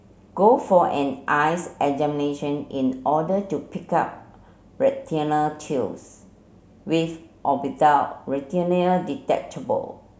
go for an eyes examination in order to pick up retinal tears with or without retinal detachment